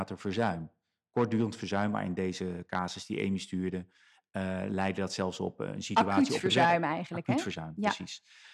er verzuim. Kortdurend verzuim, maar in deze casus die Amy stuurde, eh, leidde dat zelfs op een situatie... Acuut op verzuim eigenlijk, Acuut verzuim, ja. precies.